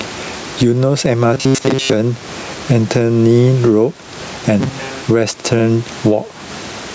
Eunos M R T Station Anthony Road and Western Walk